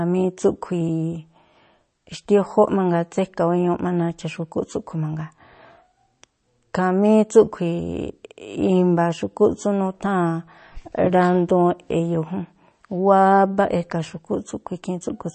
khamí tsúꞌkhui̱ xtiójóꞌ mangaa, tséka̱ wéñuuꞌ má nacha̱ xu̱kúꞌ tsúꞌkhui̱ mangaa. Khamí tsúꞌkhui̱ i̱mba̱a̱ xu̱kúꞌ tsú nutháa̱n randuun e̱yo̱o̱ jún, wabaꞌ e̱ka̱ xu̱kúꞌ tsúꞌkhui̱, ikhiin tsúꞌkhui̱